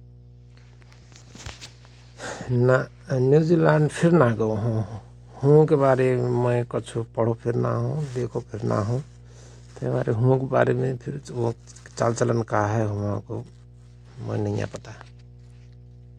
ना न्युजील्याण्ड फिर ना गओ हओं । हुवाके बारेमे कछु पढो फिर ना हओं देखो फिर ना हओं तहिक मारे हुअक बारेमे फिर चाल चलन काहय हुअको मोय नैया पता ।